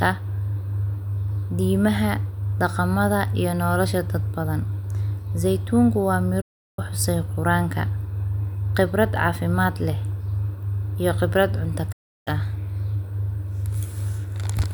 ah diimaha, dhaqamaha iyo nolosha dad badan. Zeytunku waa midho xusayo Quranka, khibrad cafimaad leh iyo khibrad cunta ah.